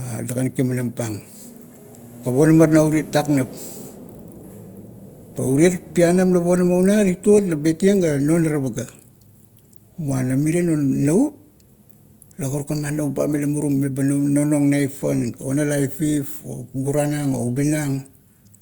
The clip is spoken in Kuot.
a telagan kimanam pang. Pa ponamat na uriet tatak nap. Pa urie pianam la ponama una titot la betieng ga non ara paga. Muana mirie non navup, la karukan ma navup ba mila murum leba nonang naifan onala ifif, guranang, o ubinang,